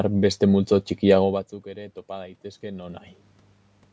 beste multzo txikiago batzuk ere topa daitezke nonahi.